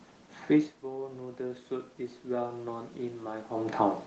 Fishball Noodle Soup IS Well known in My Hometown